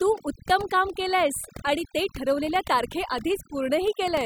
तू उत्तम काम केलंयस आणि ते ठरवलेल्या तारखेआधीच पूर्णही केलंयस.